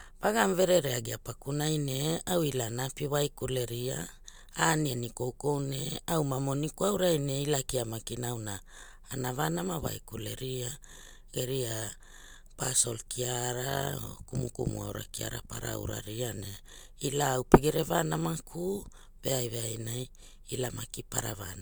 pagara verere agia pakunai ne au ila ana api wai kuleria or aniani koukou ne au ma moniku aurai ne ila kia makiina auna ana vanama waikule ria geria pasol kiara or kumukumu aura kiara para uraria ne ila au perega va nama ku veai veai nai ila maki pana vanama